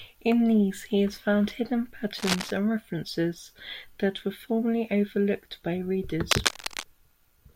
In these, he found hidden patterns and references that were formerly overlooked by readers.